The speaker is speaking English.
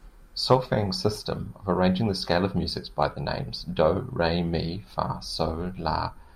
Solfaing system of arranging the scale of music by the names do, re, mi, fa, sol, la,